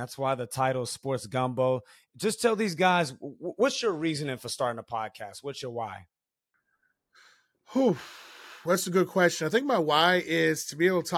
That's why the title Sports Gumbo. Just tell these guys w- what's your reasoning for starting a podcast. What's your why? Whew. That's a good question. I think my why is to be able to